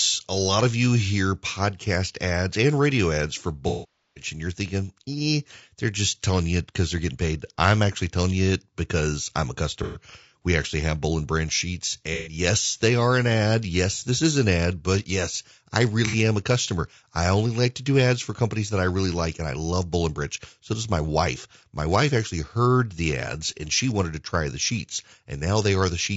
A lot of you hear podcast ads and radio ads for Boll and you're thinking, eh, they're just telling you it because they're getting paid. I'm actually telling you it because I'm a customer. We actually have Boll and Branch sheets, and yes, they are an ad. Yes, this is an ad, but yes, I really am a customer. I only like to do ads for companies that I really like, and I love Branch. So does my wife. My wife actually heard the ads, and she wanted to try the sheets, and now they are the sheets